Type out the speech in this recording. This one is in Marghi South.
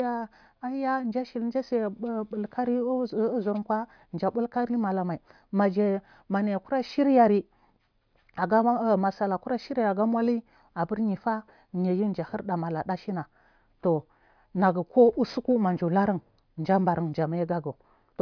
aiyatash lu dikan uzurkwa jadilkari numalam ai nagu magukura shiryayi masal akura shirya agamulun abur yifa a nayu jahir ɗa mala ɗa shina nagu ku usukunaja luri jambarin ga mai gagu